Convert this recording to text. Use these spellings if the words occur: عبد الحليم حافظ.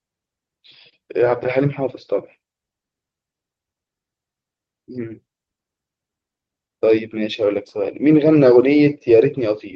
عبد الحليم حافظ طبعا مم. طيب ماشي هقول لك سؤال مين غنى أغنية يا ريتني